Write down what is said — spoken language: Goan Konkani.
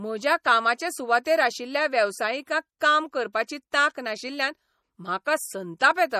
म्हज्या कामाचे सुवातेर आशिल्ल्या वेवसायिकांक काम करपाची तांक नाशिल्ल्यान म्हाका संताप येता.